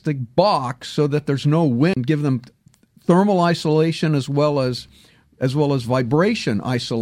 box so that there's no wind, and give them thermal isolation as well as as well as vibration isolation